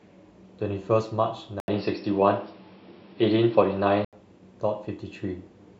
twenty first March nineteen sixty one eighteen forty nine dot fifty three